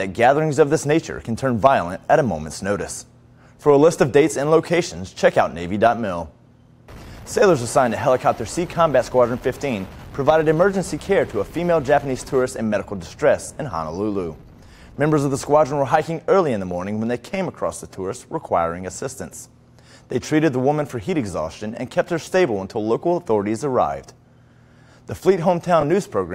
that gatherings of this nature can turn violent at a moment's notice. For a list of dates and locations, check out Navy.mil. Sailors assigned to Helicopter Sea Combat Squadron 15 provided emergency care to a female Japanese tourist in medical distress in Honolulu. Members of the squadron were hiking early in the morning when they came across the tourist requiring assistance. They treated the woman for heat exhaustion and kept her stable until local authorities arrived. The Fleet Hometown News program